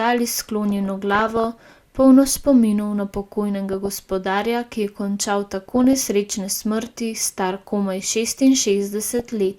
s sklonjeno glavo, polno spominov na pokojnega gospodarja, ki je končal tako nesrečne smrti, star komaj šestinšestdeset